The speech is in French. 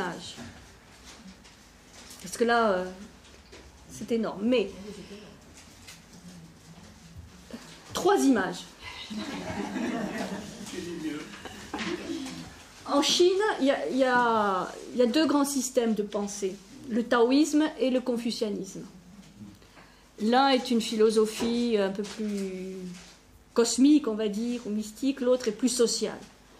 images. Parce que là, euh, c'est énorme. Mais trois images. En Chine, il y, a deux grands systèmes de pensée, le taoïsme et le confucianisme. L'un est une philosophie un peu plus cosmique, on va dire, ou mystique, l'autre est plus social.